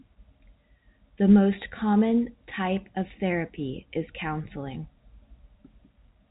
The most common type of therapy is counseling.